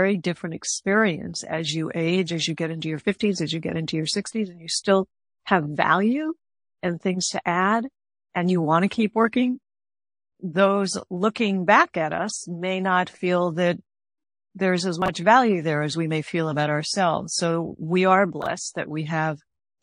different experience as you age, as you get into your 50s, as you get into your 60s, and you still have value and things to add, and you want to keep working. Those looking back at us may not feel that there's as much value there as we may feel about ourselves. So we are blessed that we have